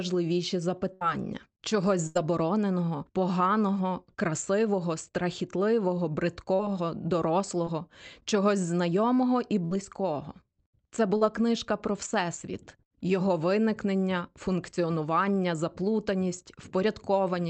найважливіші запитання: чогось забороненого, поганого, красивого, страхітливого, бридкого, дорослого, чогось знайомого і близького. Це була книжка про всесвіт. Його виникнення, функціонування, заплутаність, впорядкованість,